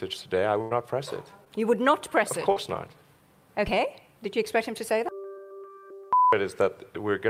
usage today, I would not press it. You would not press of it? Of course not. Okay. Did you expect him to say that? It is that we're going